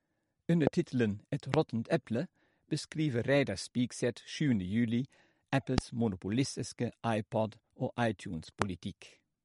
Under tittelen «Et råttent eple» beskriver Reidar Spigseth 7. juli Apples monopolistiske iPod- og iTunes-politikk.